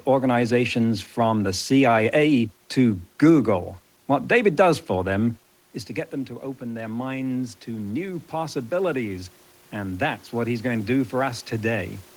organizations from the CIA to Google. What David does for them is to get them to open their minds to new possibilities. And that's what he's going to do for us today.